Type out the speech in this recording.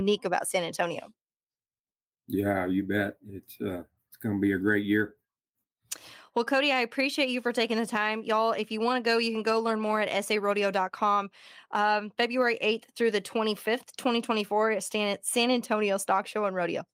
unique about. San Antonio. Yeah, you bet. It's uh, it's going to be a great year. Well, Cody, I appreciate you for taking the time. Y'all, if you want to go, you can go learn more at sarodeo.com. Um, February 8th through the 25th, 2024, at San Antonio Stock Show and Rodeo.